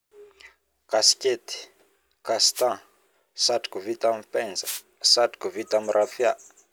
Kaskety, castant, satrokavita am painja, satroka vita am rafia,